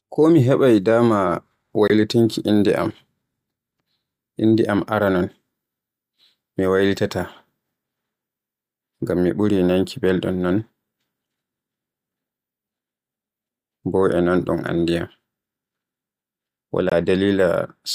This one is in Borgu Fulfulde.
Ko mi heɓaay daama waylitinki innde am, innde am aranon. Mi waylitata, ngam ɓuri nanuugo belɗum non. Bo e non ɗun anndi yam. Wala dalila